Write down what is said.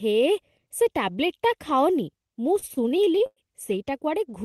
ସେ ଟ୍ୟାବ୍ଲେଟ୍‌ଟା ଖାଅନି । ମୁଁ ଶୁଣିଲି ସେଇଟା କୁଆଡ଼େ